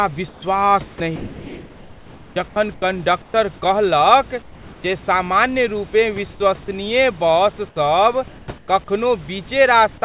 विश्वास नहि भेल जखन कण्डक्टर कहलक जे सामान्यरूपेँ विश्वसनीय बस सब कखनो बीचे रास्तामे